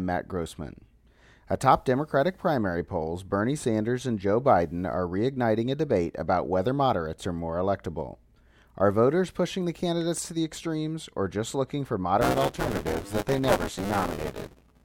Matt Grossmann. Atop Democratic primary polls, Bernie Sanders and Joe Biden are reigniting a debate about whether moderates are more electable. Are voters pushing the candidates to the extremes or just looking for moderate alternatives that they never see nominated?